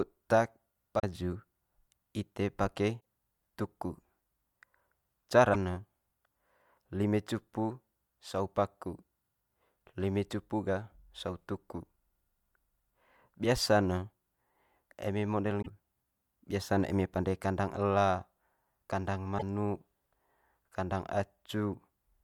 kut tak haju ite pake tuku. Cara'n ne lime cupu sau paku, lime cupu gah sau tuku. Biasa'n ne eme model biasa'n eme pande kandang ela kandang manuk kandang acu,